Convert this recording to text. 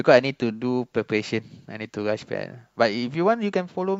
because I need to do preparation I need to rush back but if you want you can follow